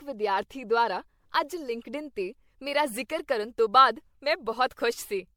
ਵਿਦਿਆਰਥੀ ਦੁਆਰਾ ਅੱਜ ਲਿੰਕਡਇਨ 'ਤੇ ਮੇਰਾ ਜ਼ਿਕਰ ਕਰਨ ਤੋਂ ਬਾਅਦ ਮੈਂ ਬਹੁਤ ਖੁਸ਼ ਸੀ।